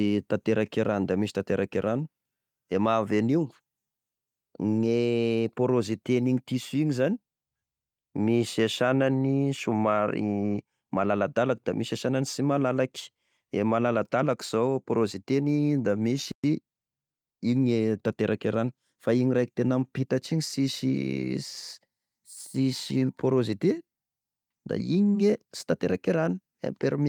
tanteraky e rano da misy tanteraky e rano. E mahavy an'io gne pôrôsiten' igny tissu igny zany, misy e sagnany somary malaladalaky da misy e sagnany sy malalaky! e malaladalaky zao pôrôsite-ny da misy igny e tanterake rano, fa igny raiky tena mipitatra iny sisy, s- sisy pôrôsite, da igny gne sy tanterake rano! impermeable